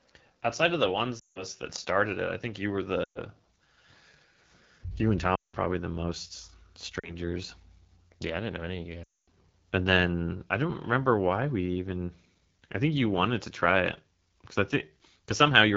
Outside of the ones us that started it, I think you were the you and Tom probably the most strangers. Yeah, I didn't know any of you guys. And then I don't remember why we even. I think you wanted to try it because I think because somehow you